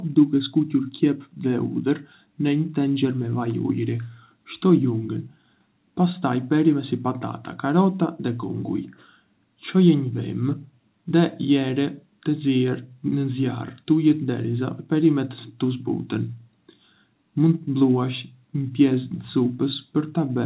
duke skuqur qepë dhe hudhër në një tenxhere me vaj ulliri. Shto lëngun, pastaj perime si patate, karrota dhe kunguj. Çoje në vlim dhe lëre të ziejë në zjarr të ulët derisa perimet të zbuten. Mund të bluash një pjesë të supës për ta